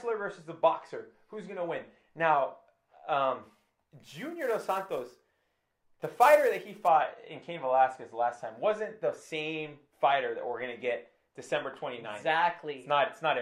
versus the boxer. Who's gonna win? Now, um, Junior Dos Santos, the fighter that he fought in Cain Velasquez last time wasn't the same fighter that we're going to get December 29th. Exactly. It's not. It's not